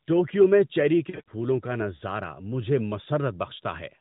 Tokyo میں cherry کے پھولوں کا نظارہ مجھے مسرت بخشتا ہے۔